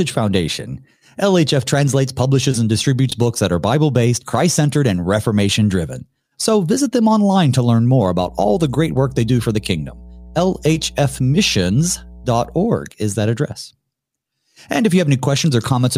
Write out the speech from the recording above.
Foundation. LHF translates, publishes, and distributes books that are Bible based, Christ centered, and Reformation driven. So visit them online to learn more about all the great work they do for the kingdom. LHFmissions.org is that address. And if you have any questions or comments